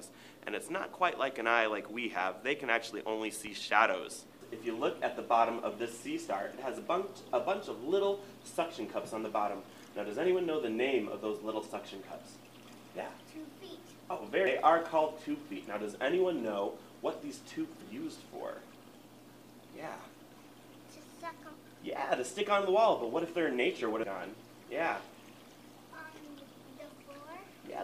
and it's not quite like an eye like we have. They can actually only see shadows if you look at the bottom of this sea star, it has a bunch, a bunch of little suction cups on the bottom. Now, does anyone know the name of those little suction cups? Yeah. Tube feet. Oh, very They are called tube feet. Now, does anyone know what these tube used for? Yeah. To suck on Yeah, to stick on the wall. But what if they're in nature? What do on? Yeah